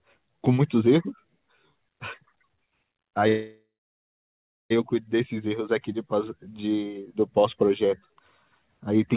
Com muitos erros. Aí eu cuido desses erros aqui de pós, de, do pós-projeto. Aí tem